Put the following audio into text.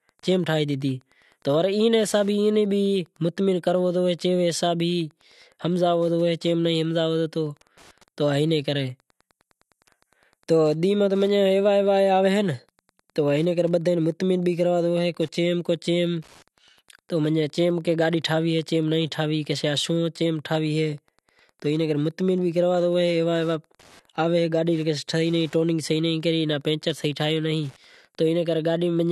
کیم ٹھائے ڈنی تو اینی حساب بھی مطعمن کروو پڑے تو ڈینہں میں ایوا ایوا آوی تو کہیسیں شوں چیم ٹھائی اہے تو اینے کرے مطعمن کروو اہے ٹوننگ صحیح نہیں ٹھائی پنچر صحیح نہیں ٹھائیو تو اینو کرے